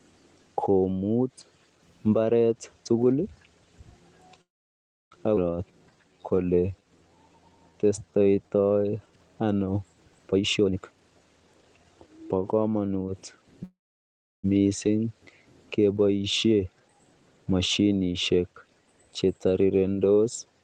komut mbaret tukul ak kokerot kolee testoto ano boishonik, bokomonut mising keboishen moshinishek chetirirendos